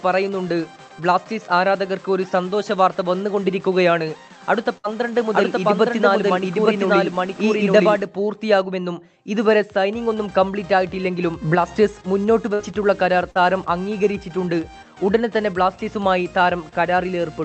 പറയുന്നുണ്ട് ബ്ലാസ്റ്റേഴ്സ് ആരാധകർക്ക് ഒരു സന്തോഷ വാർത്ത വന്നുകൊണ്ടിരിക്കുകയാണ് അടുത്ത പന്ത്രണ്ട് മുതൽ ഇരുപത്തിനാല് മണിക്കൂറിനുള്ളിൽ ഈ ഇടപാട് പൂർത്തിയാകുമെന്നും ഇതുവരെ സൈനിങ് ഒന്നും കംപ്ലീറ്റ് ആയിട്ടില്ലെങ്കിലും ബ്ലാസ്റ്റേഴ്സ് മുന്നോട്ട് വച്ചിട്ടുള്ള കരാർ താരം അംഗീകരിച്ചിട്ടുണ്ട് ഉടനെ തന്നെ ബ്ലാസ്റ്റേഴ്സുമായി താരം കരാറിലേർപ്പെടും